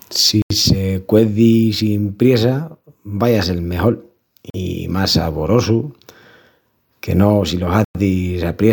Si se cuezi sin priessa vai a sel mejol i más saborosu que no si lo hazis